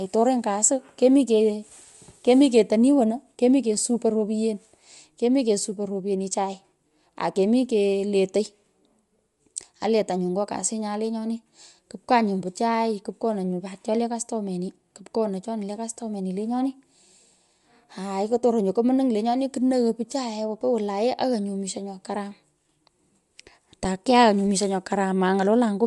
aitoronyi kasi, kemi ketoni, wono, kemi kessupui ropyen. kemi kessupoi ropyenichat akemii keletoi, aleta nyu nyo kasinyan küpkaa nyuu pichai kupkonoi put nyu cho le kastumeni;. Kupkonoi chei le kustomeni lenyoni, aai, otoron nyu ku mning lenyoni; kunoghoi, pichae to wolae, ayian nyu misho nyo karam ata kyaan nyu misho nyo karam aa ng’olalan nyo